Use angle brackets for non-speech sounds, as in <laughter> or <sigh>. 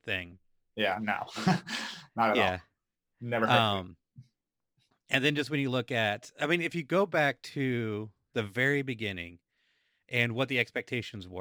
thing. Yeah, no, <laughs> not at yeah. all. Never. Um, and then just when you look at, I mean, if you go back to the very beginning and what the expectations